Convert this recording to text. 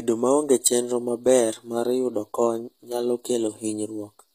Bedo maonge chenro maber mar yudo kony nyalo kelo hinyruok.